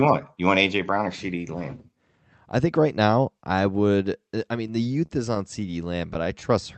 want? You want AJ Brown or CeeDee Lamb? I think right now I would. Uh, I mean, the youth is on CeeDee Lamb, but I trust